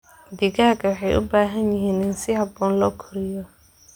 Digaagga waxay u baahan yihiin in si habboon loo koriyo.